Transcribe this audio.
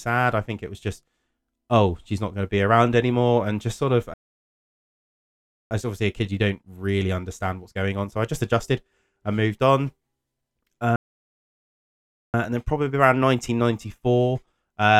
sad. I think it was just oh, she's not going to be around anymore. And just sort of, as obviously a kid, you don't really understand what's going on. So I just adjusted and moved on. Uh, and then probably around 1994, uh,